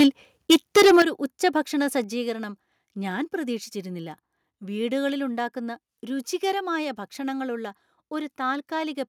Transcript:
ഇത്തരമൊരു ഉച്ചഭക്ഷണ സജ്ജീകരണം ഞാൻ പ്രതീക്ഷിച്ചിരുന്നില്ല, വീടുകളിൽ ഉണ്ടാക്കുന്ന രുചികരമായ ഭക്ഷണങ്ങളുള്ള ഒരു താൽക്കാലിക